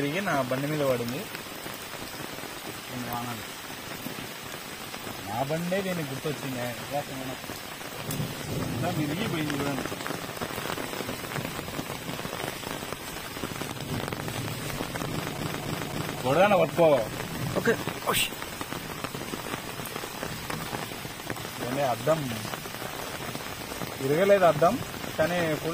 ఇరిగి నా బండి మీద పడింది వానాలు నా బండే దీనికి గుర్తొచ్చింది విరిగిపోయింది చూడండి గొడవన పట్టుకో ఓకే అర్థం విరగలేదు అర్థం కానీ ఫుల్